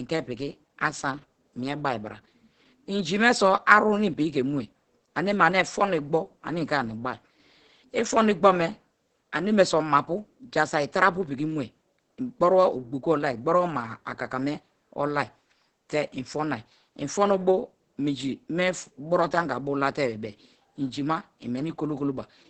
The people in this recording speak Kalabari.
i̱nke̱ pi̱ki̱ asan mie̱ bai bara, inji me̱ so̱ aru me̱ inpiki ke̱ mue, aneme ane̱ fono igbo me anemeso mapu̱ jasaki tra apu piki mue gborubo ogbokoku olio gboru ma akakno olio te info oi infono bo minji me burote anga bolate-e inji ma imeni kolo-koloba